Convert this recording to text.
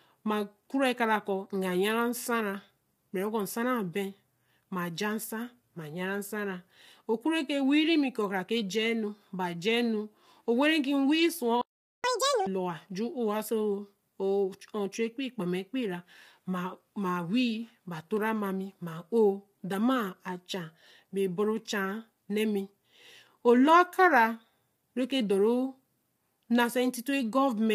ma ku re ka ra ko ga yen ro nsa ra gbere ko nsa ra bea ma ja nsa ma yen re nsara. o ku re ke wī re mī. ko ka re keē j̄a enu. o wer re ki wi su wa oho re ki j̄aā enu l ju ō wa so ho chu epeii kpa ma epeii ra ma wi ba to-ra ma mi ma ōo dama a cha be bo re chen nami ollor aka ra re ke dore e na sē n tito e government